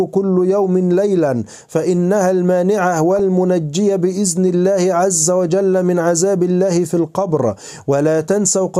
كل يوم ليلا فإنها المانعة والمنجية بإذن الله عز وجل من عذاب الله في القبر ولا تنسوا